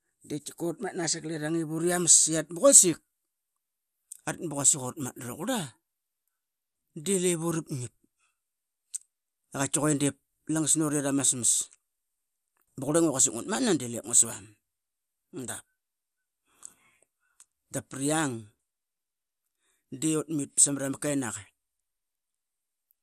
Aritk ba quasik uratmatna rauqurla di lep ur apngiap tki que dip langas nut toma smas. Ba quringua I quasik ngut matna bi lep ngu suam dap. Da priang di utmit basa samra ma kenaqa